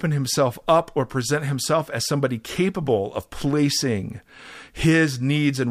himself up or present himself as somebody capable of placing his needs and